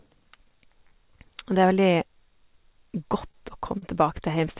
Og det er veldig godt å komme tilbake til heimstedet